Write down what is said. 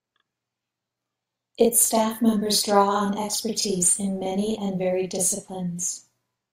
Its staff members draw on expertise in many and varied disciplines.